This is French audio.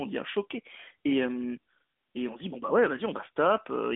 on dit, un choqué. Et, euh, et on se dit, bon, bah ouais, vas-y, on va se tape, euh, il